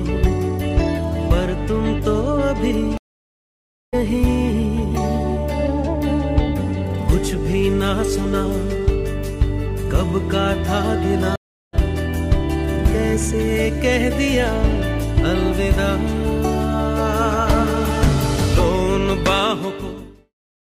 पर तुम तो अभी यहीं कुछ भी ना सुना कब का था गिला से कह दिया अलविदा तो बाह बाहों को